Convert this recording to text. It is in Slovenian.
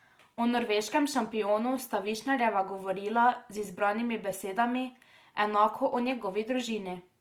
O norveškem šampionu sta Višnarjeva govorila z izbranimi besedami, enako o njegovi družini.